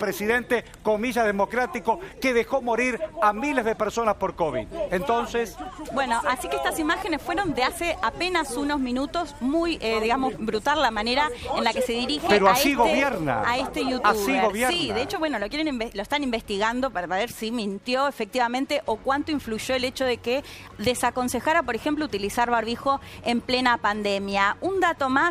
presidente, comillas, democrático, que dejó morir a miles de personas por COVID. Entonces... Bueno, así que estas imágenes fueron de hace apenas unos minutos, muy, eh, digamos, brutal la manera en la que se dirige Pero así a, este, gobierna. a este youtuber. Sí, de hecho, bueno, lo, quieren, lo están investigando para ver si mintió efectivamente o cuánto influyó el hecho de que desaconsejara, por ejemplo, utilizar barbijo en plena pandemia. Un dato más,